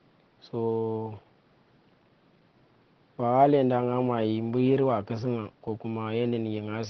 so ba wa lendang nga ma yiri mbu yir wa kus sugha kokuma yandanuke ngah